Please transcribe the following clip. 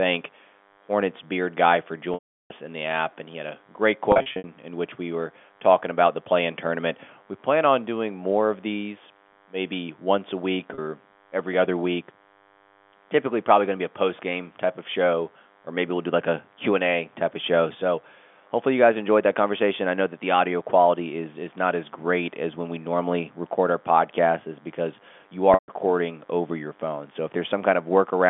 thank Hornets Beard Guy for joining us in the app, and he had a great question in which we were talking about the play in tournament. We plan on doing more of these, maybe once a week or every other week typically probably going to be a post game type of show, or maybe we'll do like a Q and A type of show. So hopefully you guys enjoyed that conversation. I know that the audio quality is is not as great as when we normally record our podcasts, is because you are recording over your phone. So if there's some kind of workaround